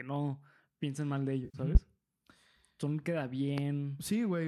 que no piensen mal de ellos, ¿sabes? Son queda bien. Sí, güey,